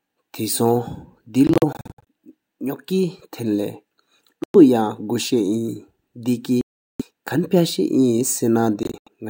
ཐི་སོང་དེ་ལི་ནོ་ཀེ་ཐང་ལེ་ལུ་ཡང་གོ་ཤ་ཨིན། དེ་ཀེ་ཁན་ཕ་ཤ་ཨིན་སེ་ན་དེ་ནག་ཅེ་ཇུ་ན་ཧ་པེ་ཀ་ཐམ་ཅ་ཐང་གོ་ན་ཧ་པེ་ཀ་ཆུ་ཏོག་ཀེ་ཡོ་པ་ཤ་ཨིན། དེ་རླེབ་བཟོརས་དེ་མང་ཤུ་པ་ཆེ་པ་ཁན་དེ་ཧ་ཇཱམ་ཆུ་ཀེ་ནོག་ཏོ་ཨིན།